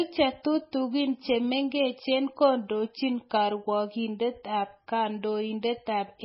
chetutikin chekemeche kondochi karwagyinet ab kondoindet ab